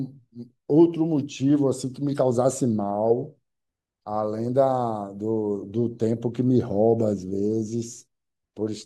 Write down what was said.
outro motivo assim que me causasse mal, além da, do, do tempo que me rouba às vezes, por